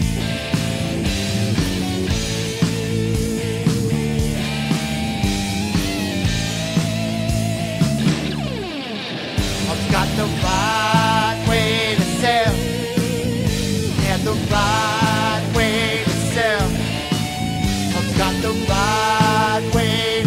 the right way to sell. I've got the right way to